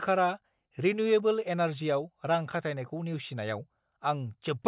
सोरखारा रिनिउएबोल एनार्जियाव रां खाथायनायखौ नेवसिनायाव आं जोबोद